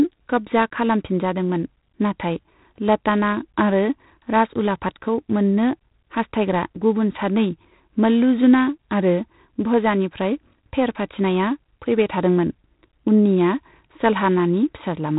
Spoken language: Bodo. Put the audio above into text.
खब्जा खालामजाफिनदोंमोन, नाथाय लताना आरो राजउलाफादखौ मोन्नो हासथायग्रा गुबुन सानै, मल्लूजुना आरो भजानिफ्राय फेर फाथिनाया फैबाय थादोंमोन, उन्निया सलहानानि फिसाज्लामोन।